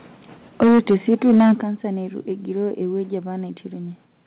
Ore te situ naa kansa neitu egiroo ewueji apa neiterunye.